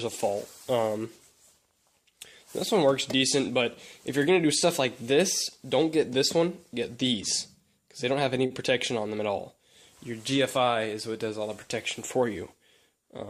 a fault. Um, this one works decent, but if you're going to do stuff like this, don't get this one, get these. Because they don't have any protection on them at all. Your GFI is what does all the protection for you.